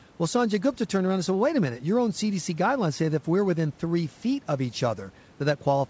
Well, Sanjay Gupta turned around and said, well, wait a minute, your own CDC guidelines say that if we're within three feet of each other, that that qualifies